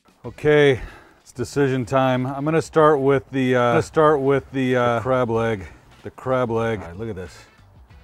Okay, decision time. I'm gonna start with the, uh, the crab leg. All right, look at this.